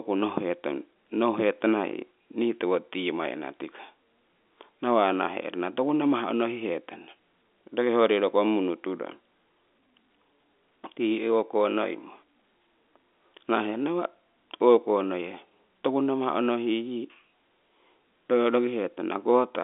yii no'hetong no'hetana nii tiwo timaina tiko, nawa' nahaherana tokunamah onohihetana roki hoyorii rokong muunu turong, tii o'ko noimo nahaherana nawa' o'konoye tokunamah onohii yii rokihetana kotah